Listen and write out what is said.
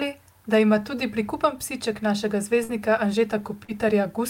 da ima tudi prikupen psiček našega zvezdnika Anžeta Kopitarja